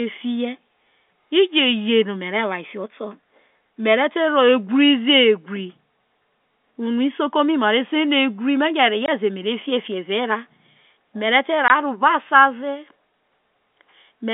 re fiho̱ e je ye no mere wa fiho oto̱ me re te ro̱ ewize ewi unu isoko mi ma ɛe ewi me je reho ze me ve fi fiho evae erae me re te ro arubasa ze me